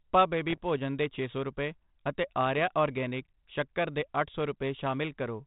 Hepa baby ਭੋਜਨ ਦੇ ਛੇ ਸੌ ਰੁਪਏ, ਅਤੇ ਆਰੀਆ ਆਰਗੈਨਿਕ, ਸੱਕਰ ਦੇ ਅੱਠ ਸੌ ਰੁਪਏ, ਸ਼ਾਮਿਲ ਕਰੋ।